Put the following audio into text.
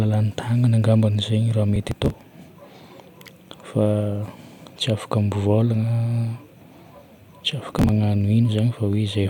alalan'ny tagnana angambany zagny raha mety atao fa tsy afaka mivôlagna, tsy afaka magnano ino zagny fa izay